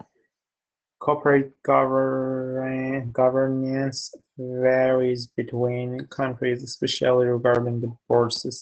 Corporate governance varies between countries, especially regarding the board system.